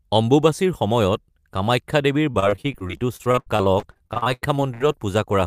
অম্বুবাচীৰ সময়ত, কামাখ্যা দেৱীৰ বাৰ্ষিক ঋতুস্ৰাৱ কালক কামাখ্যা মন্দিৰত পূজা কৰা